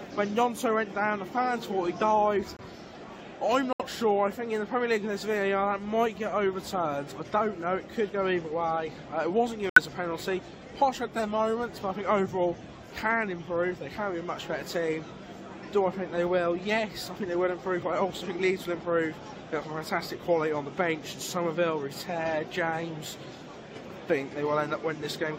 when Gnonto went down, the fans thought he dived I'm not sure. I think in the Premier League in this VAR that might get overturned. I don't know. It could go either way. Uh, it wasn't given as a penalty. Posh had their moments, but I think overall can improve. They can be a much better team. Do I think they will? Yes, I think they will improve. But I also think Leeds will improve. They've got fantastic quality on the bench. Summerville, Rutter, James. I think they will end up winning this game